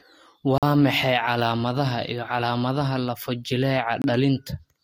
Waa maxay calaamadaha iyo calaamadaha lafo-jileeca dhallinta?